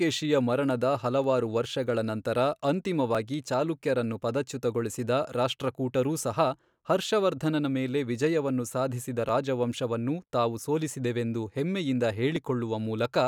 ಪುಲಕೇಶಿಯ ಮರಣದ ಹಲವಾರು ವರ್ಷಗಳ ನಂತರ ಅಂತಿಮವಾಗಿ ಚಾಲುಕ್ಯರನ್ನು ಪದಚ್ಯುತಗೊಳಿಸಿದ ರಾಷ್ಟ್ರಕೂಟರೂ ಸಹ, ಹರ್ಷವರ್ಧನನ ಮೇಲೆ ವಿಜಯವನ್ನು ಸಾಧಿಸಿದ ರಾಜವಂಶವನ್ನು ತಾವು ಸೋಲಿಸಿದೆವೆಂದು ಹೆಮ್ಮೆಯಿಂದ ಹೇಳಿಕೊಳ್ಳುವ ಮೂಲಕ